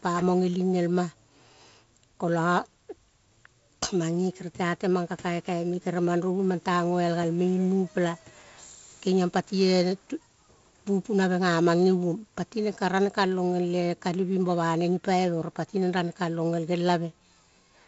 pa mong geling el ma kolo mange kere ta temang ka kaikai me, kere man rovi mang ta goel gal me ing newpla. Kegiong pati eh pupu nave gamang gei uong pati neng ka ranekalong el-e kalivi bo baneng gipaive pati neng rane, kalong el gel lave